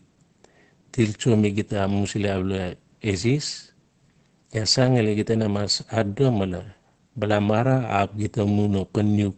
tilsa mi gita amusili abala eses iaa san ngali na mas adodo male bala mara axap xida mu no pananiu